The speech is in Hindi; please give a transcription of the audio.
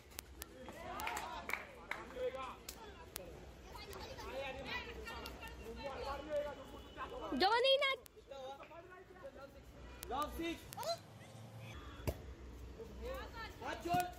जवानी ना लव सिक्स रेडी हाथ छोड़